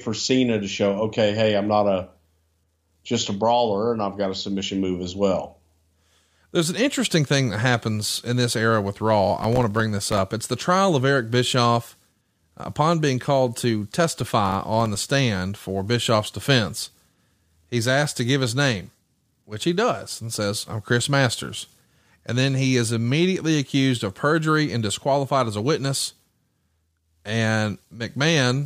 for Cena to show, okay, hey, I'm not a just a brawler, and I've got a submission move as well. There's an interesting thing that happens in this era with Raw. I want to bring this up. It's the trial of Eric Bischoff uh, upon being called to testify on the stand for Bischoff's defense. He's asked to give his name, which he does and says, I'm Chris Masters. And then he is immediately accused of perjury and disqualified as a witness. And McMahon,